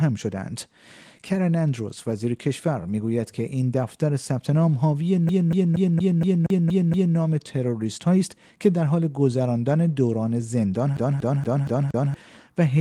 شدند. کرن اندروز وزیر کشور میگوید که این دفتر ثبت نام حاوی نام تروریست است که در حال گذراندن دوران زندان و